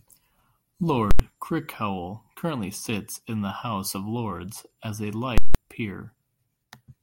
Lord Crickhowell currently sits in the House of Lords as a life peer.